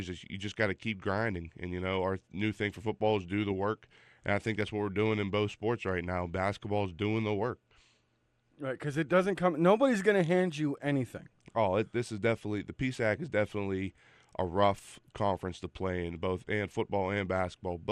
is that you just got to keep grinding. And you know, our new thing for football is do the work. And I think that's what we're doing in both sports right now. Basketball is doing the work. Right, because it doesn't come. Nobody's going to hand you anything. Oh, it, this is definitely the PSAC is definitely a rough conference to play in, both and football and basketball.